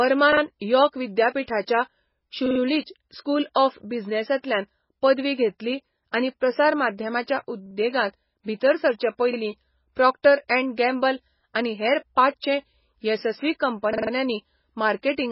वर्मान York विद्यापिठाच्या शुलीच school of बिझनेसांतल्यान पदवी घेतली आनी प्रसारमाध्यमाच्या उद्येगांत भीतर सरचे पयलीं प्रॉक्टर अँड गॅम्बल आनी हेर पांचशें येसस्वी कंपन्यांनी मार्केटिंगांचें